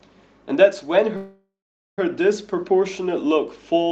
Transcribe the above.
and that's when her disproportionate look foiled